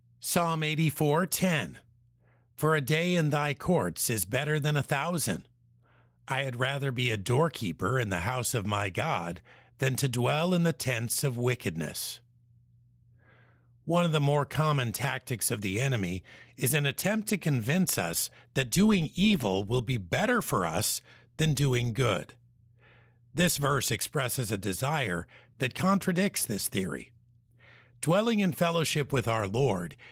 Psalm 84:10 For a day in thy courts is better than a thousand. I had rather be a doorkeeper in the house of my God than to dwell in the tents of wickedness. One of the more common tactics of the enemy is an attempt to convince us that doing evil will be better for us than doing good. This verse expresses a desire that contradicts this theory. Dwelling in fellowship with our Lord